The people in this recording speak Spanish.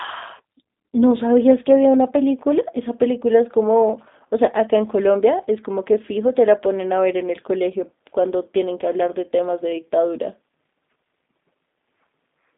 ¿No sabías que había una película? Esa película es como, o sea, acá en Colombia es como que fijo te la ponen a ver en el colegio cuando tienen que hablar de temas de dictadura.